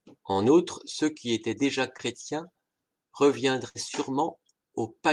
En outre, ceux qui étaient déjà chrétiens reviendraient sûrement au